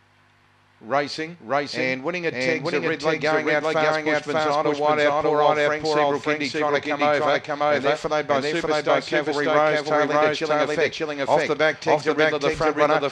Racing. And winning at Tegs a Riddler, going out fast Bushman's Idol, wide out poor old Frank Seabrook Indy trying to come over, and they're followed by Super Stoked Cavalry Rose, tail end a chilling effect. Off the back, Tegs a Riddler, the